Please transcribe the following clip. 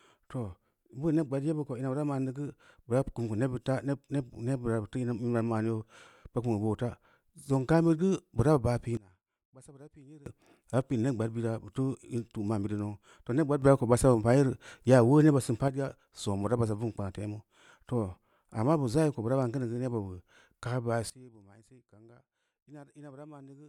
foo beu neb gbaad yeb bu ko īna bura ma’n neu geu bura kunu keu nebbid ta, neb neb neb bira buteu in bira ma’n you, bagn keu boo fa zong kambu geu bura ba’ pi’na basa bura pi’n yere bara pi’n neb gbaad bira bu teu fu ma’n neu neu, too neb gbaad bira ko basa bu pa yere yaa ulueu neba sin pad ga, san bura ba fu’n kpang temu, too amma bu za’ī ko bura bam sinugeu bu kaa ba’ see, bu ma’in see, too ka’n ga, m̄a bura ma’n neu